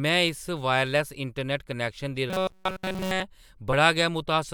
में इस wireless internet connection दी रफ्तार कन्नै बड़ा गै मुतासर